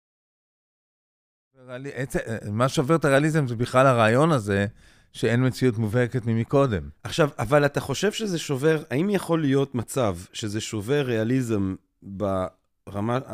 זה שובר, ריאליזם, מה שובר את הריאליזם זה בכלל הרעיון הזה, שאין מציאות מובהקת ממקודם. עכשיו, אבל אתה חושב שזה שובר, האם יכול להיות מצב שזה שובר ריאליזם ב... ברמה,